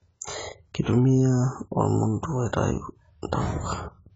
Kitumiai ormundu aitayu intapuka